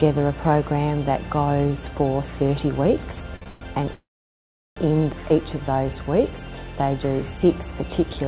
together a program that goes for 30 weeks and in each of those weeks they do six particular